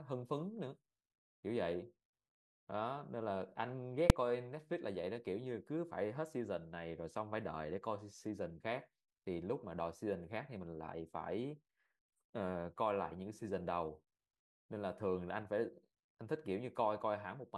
hưng phấn nữa kiểu vậy đó nên là anh ghét coi Netflix là vậy đó kiểu như cứ phải hết season này rồi xong phải đợi để coi season khác thì lúc mà đòi season khác thì mình lại phải ờ, coi lại những season đầu nên là thường là anh phải anh thích kiểu như coi coi hẳn một